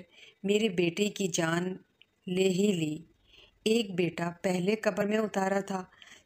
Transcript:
मेरे बेटे की जान ले ही ली एक बेटा पहले कब्र में उतारा था